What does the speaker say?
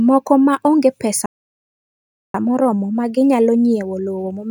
moko ma onge pesa moromo ma ginyalo ng'iewo lowo